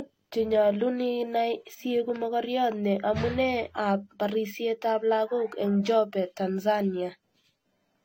chenyalun inai sieku mogoriot ne amune ab barisiet ab lagok eng Njombe, Tanzania?